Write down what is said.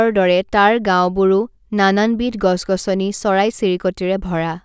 দৰে তাৰ গাঁৱবোৰো নানানবিধ গছগছনি চৰাইচিৰিকটিৰে ভৰা